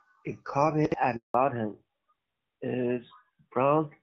If couped at bottom it is blazoned